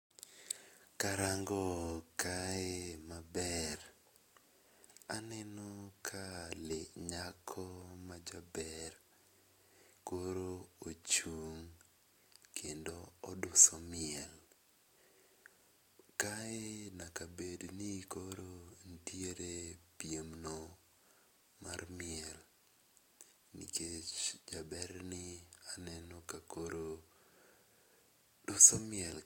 Karango kae maber, aneno ka le nyako majaber koro ochung' kendo oduso miel. Kae nyakabed ni koro nitiere piem no mar miel nikech jaberni aneno ka koro duso miel